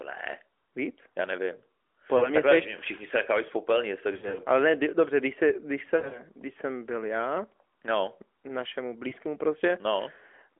ne. Víc? Já nevím. Podle mě Takhle, seš... Všichni se nechávají spopelnit, takže... Ale ne, d- dobře, když, se, když, se, když jsem byl já, no. našemu blízkému prostě, no.